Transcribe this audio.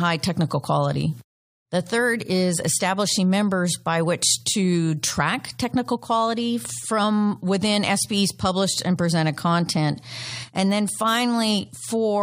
high technical quality. The third is establishing members by which to track technical quality from within SPE's published and presented content. And then finally, four,